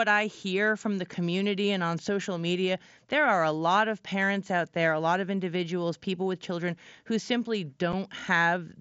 I hear from the community and on social media, there are a lot of parents out there, a lot of individuals, people with children who simply don't have